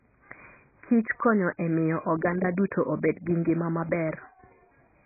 Kich konyo e miyo oganda duto obed gi ngima maber.